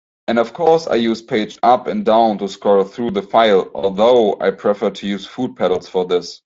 And of course I use page up and down to scroll through the file, although I prefer to use foot pedals for this.